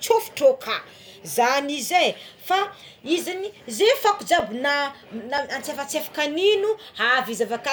mitsofotro aka zagny izy é fa izy igny zé fako jiaby na na antsefatsefakan'ino avy izy avakagny